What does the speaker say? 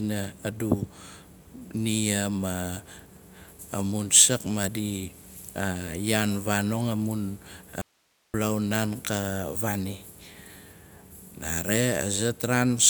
zina, adu ia ma amun sak maadi yaan vanong amun kulau naan ka vaani. Nare, aza raan